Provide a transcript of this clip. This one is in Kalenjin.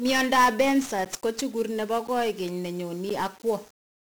Myondap behcet's ko chukur nebo kooykeny ne nyoone ak kwo.